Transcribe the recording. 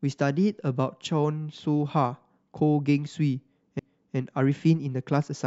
we study about Chan Soh Ha Goh Keng Swee and Arifin in the class